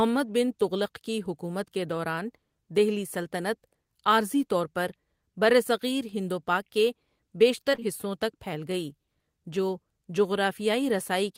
محمد بن تغلق کی حکومت کے دوران، دہلی سلطنت عارضی طور پر برصغیر ہند و پاک کے بیشتر حصوں تک پھیل گئی، جو جغرافیائی رسائی